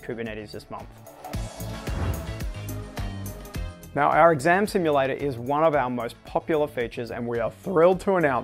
Kubernetes this month. Now, our exam simulator is one of our most popular features, and we are thrilled to announce